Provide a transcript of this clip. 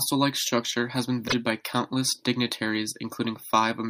castle-like structure has been visited by countless dignitaries including five